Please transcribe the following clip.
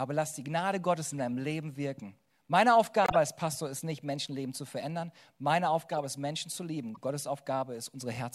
aber lass die Gnade Gottes in deinem Leben wirken. Meine Aufgabe als Pastor ist nicht, Menschenleben zu verändern. Meine Aufgabe ist, Menschen zu lieben. Gottes Aufgabe ist, unsere Herzen